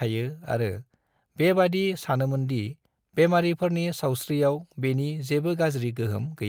थायो आरो बेबादि सानोमोन्दि बेमारिफोरनि सावस्रियाव बेनि जेबो गाज्रि गोहोम